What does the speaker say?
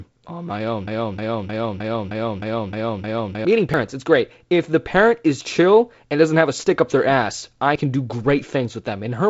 on my own. meeting parents, it's great. If the parent is chill and doesn't have a stick up their ass, I can do great things with them. And her